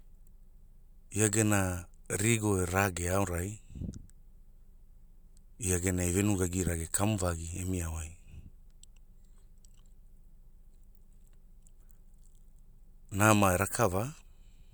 ia gena rigo e rage aorai, ia genai ve nugagirage kamu vagi e mia wai, nama e rakava,